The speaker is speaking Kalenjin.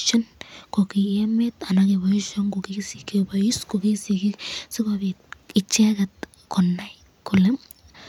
koki emet anan kokiboisyen koki